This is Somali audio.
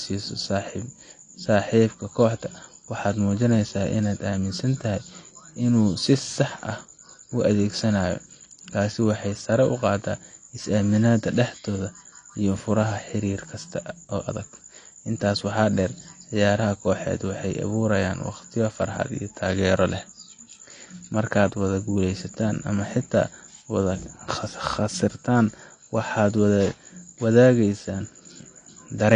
siiso saaxiibkaa kooxda, waxaad muujinaysaa inaad aaminsan tahay inuu si sax ah u adeegsanayo. Taas waxay sare u qaaddaa is aaminada dhexdooda oo ah furaha xiriir kasta oo adag. Intaas waxaa sii dheer, ciyaaraha kooxeed waxay abuuraan waqtiyo farxad iyo taageero leh. Markaad wada guuleysataan ama xitaa wada khasirtaan, waxaad wada la wadaagaysaan